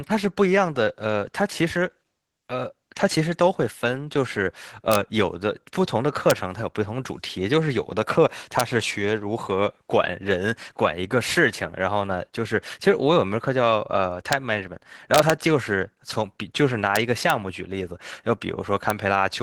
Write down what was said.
它是不一样的。呃，它其实，呃，它其实都会分，就是呃，有的不同的课程它有不同的主题，就是有的课它是学如何管人、管一个事情，然后呢，就是其实我有一门课叫呃 time management，然后它就是从比就是拿一个项目举例子，就比如说堪培拉修